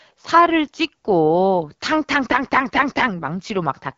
살을 찢고, 탕탕탕탕탕탕 망치로 막 다